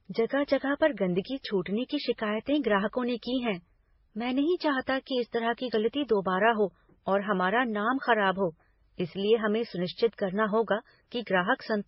जगह जगह पर गंदगी छूटने की शिकायतें ग्राहकों ने की हैं। मैं नहीं चाहता कि इस तरह की गलती दोबारा हो और हमारा नाम खराब हो इसलिए हमें सुनिश्चित करना होगा कि ग्राहक संतुष्ट